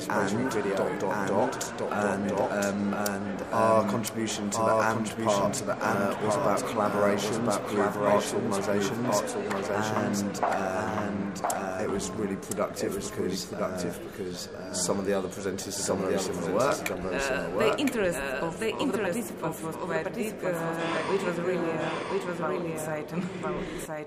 participatory video and dot dot dot and um, our contribution to the and part uh, was about collaborations with arts organisations and um, it was really productive because uh, some of the other presenters had done very similar work. Uh, the interest of, of the participants was quite big, which was really, well, exciting.